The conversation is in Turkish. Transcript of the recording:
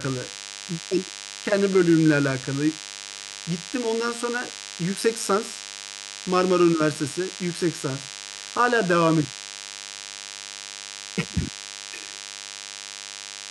alakalı. Kendi bölümümle alakalı. Gittim ondan sonra yüksek lisans Marmara Üniversitesi yüksek lisans. Hala devam ediyor.